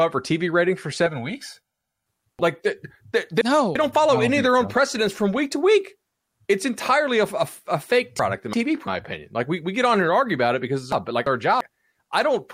up for TV ratings for seven weeks? No, like they, they, they don't follow don't any of their own so. precedents from week to week. It's entirely a, a, a fake TV product, in my opinion. Like we, we get on and argue about it because it's our job, but like I don't